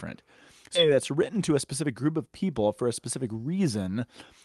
understanding that it's written to a specific group of people for a specific reason,